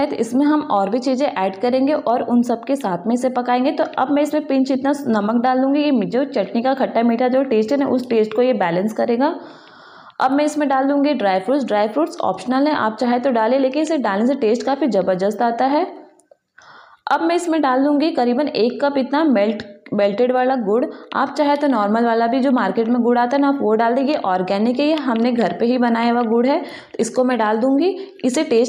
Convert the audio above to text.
तो इसमें हम और भी चीज़ें ऐड करेंगे और उन सब के साथ में इसे पकाएंगे तो अब मैं इसमें पिंच इतना नमक डाल दूँगी ये जो चटनी का खट्टा मीठा जो टेस्ट है ना उस टेस्ट को ये बैलेंस करेगा अब मैं इसमें डाल दूँगी dry fruits dry fruits optional है आप चाहे तो डालें लेकिन इसे डालने से टेस्ट काफ़ी ज़बरदस्त आता है अब मैं इसमें डाल दूँगी करीबन एक कप इतना मेल्ट बेल्टेड वाला गुड़ आप चाहे तो नॉर्मल वाला भी जो मार्केट में गुड़ आता है ना आप वो डाल दें ये ऑर्गेनिक है ये हमने घर पे ही बनाया हुआ गुड़ है इसको मैं डाल दूंगी इसे टेस्ट